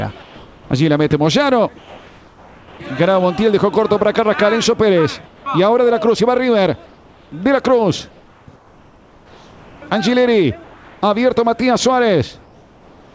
Allí la mete Moyano. Grado Montiel dejó corto para Carrascal, Enzo Pérez. Y ahora De la Cruz, y va River. De la Cruz. Angileri. Abierto Matías Suárez.